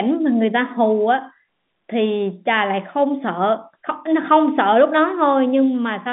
cảnh mà người ta hù á thì trà lại không sợ không, nó không sợ lúc đó thôi nhưng mà sau